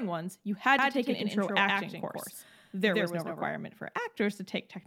ones, you had to take an intro acting course. There was no requirement for actors to take